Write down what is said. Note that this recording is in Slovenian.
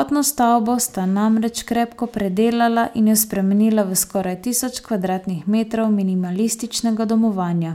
stavbo sta namreč krepko predelala in jo spremenila v skoraj tisoč kvadratnih metrov minimalističnega domovanja.